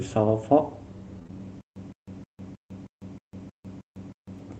sour pork